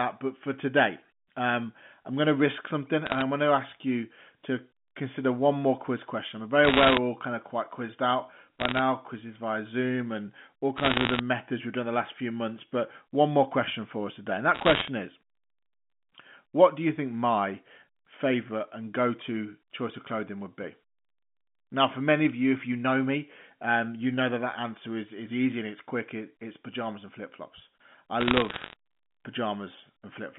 that. But for today, um, I'm going to risk something and I'm going to ask you to consider one more quiz question. I'm very aware we're all kind of quite quizzed out, by now, quizzes via Zoom and all kinds of other methods we've done the last few months. But one more question for us today. And that question is What do you think my favourite and go to choice of clothing would be? Now, for many of you, if you know me, um, you know that that answer is, is easy and it's quick. It, it's pajamas and flip flops. I love pajamas and flip